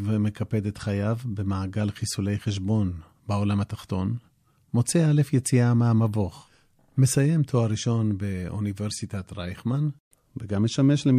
מקפד את חייו במעגל חיסולי חשבון בעולם התחתון, מוצא א' יציאה מהמבוך. מסיים תואר ראשון באוניברסיטת רייכמן, וגם משמש